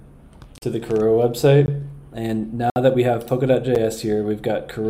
to the Karura website. And now that we have Polkadot.js here, we've got Karura